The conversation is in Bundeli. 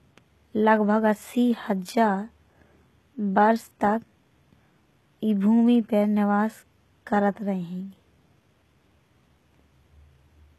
लगभग अस्सी हजार वर्ष तक ई भूमि पर निवास करत रहे।